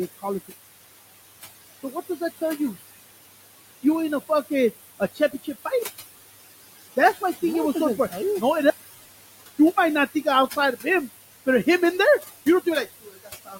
call it for So what does that tell you? You ain't a fucking a championship fighter. That's why I think no, it was so important. No, it you might not think outside of him, but him in there, you don't think like, dude, I got stopped